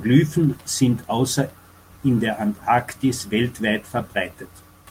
Petroglyphen sind außer in der Antarktis weltweit verbreitet.